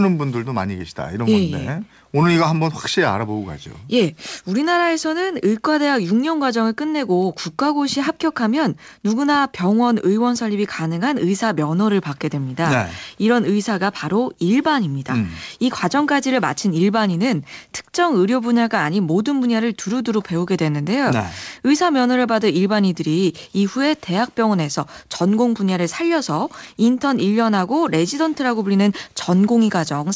분들도 많이 계시다. 이런 예, 건데. 예. 오늘 이거 한번 확실히 알아보고 가죠. 예. 우리나라에서는 의과대학 6년 과정을 끝내고 국가고시 합격하면 누구나 병원 의원 설립이 가능한 의사 면허를 받게 됩니다. 네. 이런 의사가 바로 일반입니다. 음. 이 과정까지를 마친 일반인은 특정 의료 분야가 아닌 모든 분야를 두루두루 배우게 되는데요. 네. 의사 면허를 받은 일반인들이 이후에 대학병원에서 전공 분야를 살려서 인턴 1년하고 레지던트라고 불리는 전공의 과정